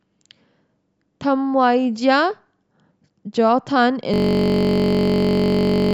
Tam Wai Jia Joel Tan and Denon